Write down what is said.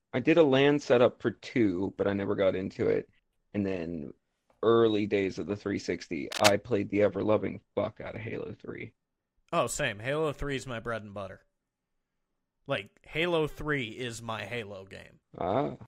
I did a LAN setup for two, but I never got into it. And then early days of the 360, I played the ever loving fuck out of Halo 3. Oh, same. Halo 3 is my bread and butter. Like Halo 3 is my Halo game. Ah.